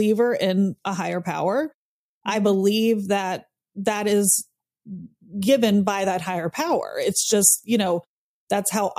believer in a higher power. I believe that that is given by that higher power. It's just, you know, that's how